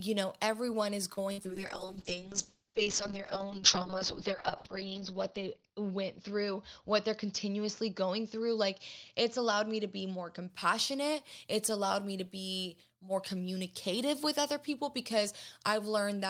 you know, everyone is going through their own things, based on their own traumas, their upbringings, what they went through, what they're continuously going through. Like it's allowed me to be more compassionate. It's allowed me to be more communicative with other people because I've learned